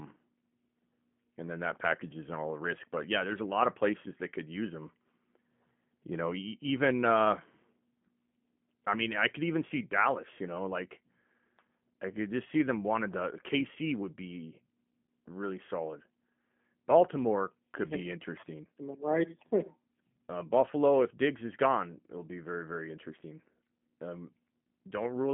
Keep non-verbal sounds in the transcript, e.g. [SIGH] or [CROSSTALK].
him. And then that package is in all the risk. But yeah, there's a lot of places that could use him. You know, even, uh, I mean, I could even see Dallas, you know, like I could just see them wanting to. KC would be really solid. Baltimore could be [LAUGHS] interesting. Right. [LAUGHS] Uh, Buffalo, if Diggs is gone, it'll be very, very interesting. Um, don't rule